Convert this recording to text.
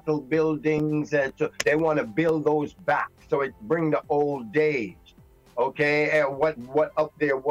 buildings, uh, they want to build those back so it bring the old days. Okay, and what what up there